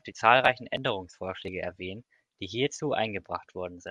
die zahlreichen Änderungsvorschläge erwähnen, die hierzu eingebracht worden sind.